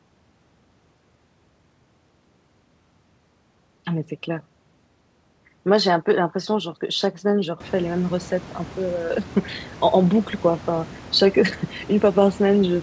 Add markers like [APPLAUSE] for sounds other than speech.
Ah, mais c'est clair. Moi, j'ai un peu l'impression, genre, que chaque semaine, je refais les mêmes recettes, un peu. en, en boucle, quoi. Enfin, chaque, [LAUGHS] une fois par semaine, je